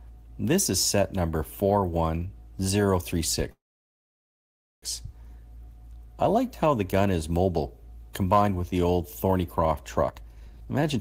This is set number 41036. I liked how the gun is mobile, combined with the old Thornycroft truck. Imagine